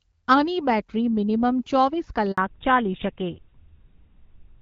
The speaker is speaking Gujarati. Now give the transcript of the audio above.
આની બૅટરી મિનિમમ ચોવીસ કલાક ચાલી શકે